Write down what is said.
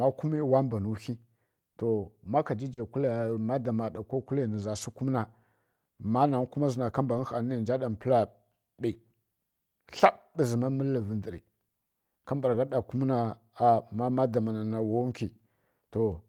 kuma hla banu whyi to ma kajija kule magamana ko kule m ʒha si kuna na ma nani kuma ʒina ka banə hani ninja da plambi dambi ʒəma ham ndəri ka baa gha da kumana wla nduana kwli